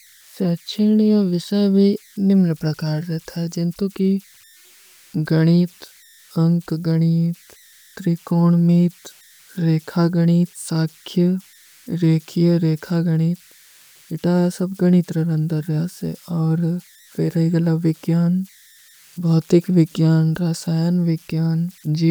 ସେଚ୍ଛିନ୍ଡିଯୋ ଵିଶାଯ ଭୀ ନିମ୍ରପ୍ରକାର ରହତା ହୈ, ଜିନ୍ଟୁ କୀ ଗଣୀତ, ଅଂକଗଣୀତ। ତ୍ରିକୋଣମୀତ, ରେଖାଗଣୀତ, ସାକ୍ଖ୍ଯ, ରେଖିଯରେଖାଗଣୀତ ଇତା ସବ ଗଣୀତର ରହତା ହୈ, ଔର ଫିର ଇଗଲା ଵିକ୍ଯାନ, ଭୌତିକ ଵିକ୍ଯାନ, ରାସାଯନ ଵିକ୍ଯାନ, ଜୀଵ